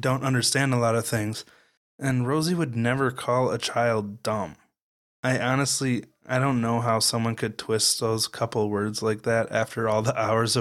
don't understand a lot of things. And Rosie would never call a child dumb. I honestly I don't know how someone could twist those couple words like that after all the hours